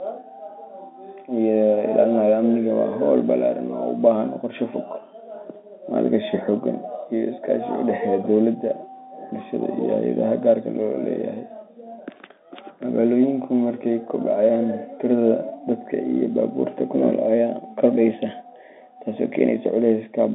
iyadoo la ilaalinayo amniga waa hawl ballaaran oo u baahan qorshe fog, maalgashi xooggan, iyo iskaashi u dhexeeya dowladda, bulshada, iyo hay’adaha gaarka loo leeyahay. Magaalooyinku markay kobcayaan, tirada dadka iyo baabuurta ku nool ayaa kordhaysa, taas oo keenaysa culays